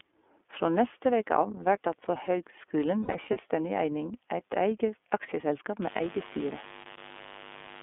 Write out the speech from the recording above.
Frå neste veke av vert altså høgskulen ei sjølvstendig eining, eit eige aksjeselskap med eige styre.